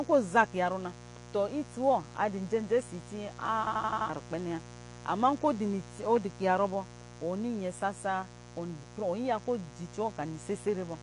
nkɔ ɔza ki yarɔ na tɔ itsi wɔ adɔ jɛnsɛ ɔsɔ itsi rikpɛnɛ wa ama nkɔ ɔdu kiyarɔ bɔ wɔ niyɛ sesa wa wɔ yiya kɔ ɔjɛ itsi wɔ kɔanɔ sesere bɔ